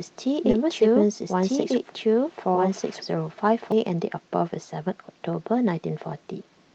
Number Sequence is T eight two one six four zero five A and date of birth is seven October nineteen forty